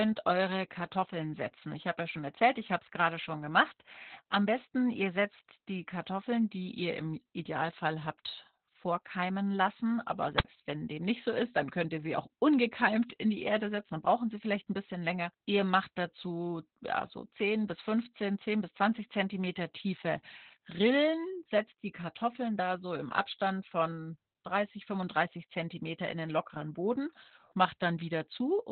könnt eure Kartoffeln setzen. Ich habe ja schon erzählt, ich habe es gerade schon gemacht. Am besten, ihr setzt die Kartoffeln, die ihr im Idealfall habt, vorkeimen lassen. Aber selbst wenn dem nicht so ist, dann könnt ihr sie auch ungekeimt in die Erde setzen. Dann brauchen sie vielleicht ein bisschen länger. Ihr macht dazu ja, so 10 bis 15, 10 bis 20 Zentimeter Tiefe Rillen, setzt die Kartoffeln da so im Abstand von 30, 35 Zentimeter in den lockeren Boden, macht dann wieder zu